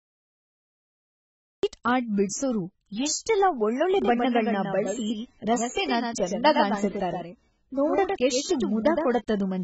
street art ಬಿಡ್ಸೋರು ಎಷ್ಟೆಲ್ಲ ಒಳ್ಳೊಳ್ಳೆ ಬಣ್ಣಗಳ್ನ ಬಳ್ಸಿ ರಸ್ತೆನ ಚೆಂದಗಾಣ್ಸಿರ್ತಾರೆ, ನೋಡಕ್ಕೆಷ್ಟ್ ಮುದ ಕೊಡತ್ತದು